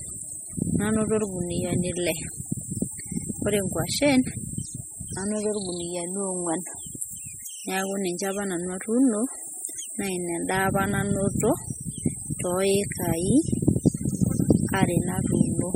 nanoto ilkuniani ile ore ingwashen nanoto ilkuniani ongwan, niaku ninche apa nanu atuno na ina apa enda nanu nanoto toikai are natunoo.